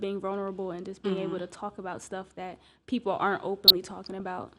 being vulnerable and just being mm-hmm. able to talk about stuff that people aren't openly talking about.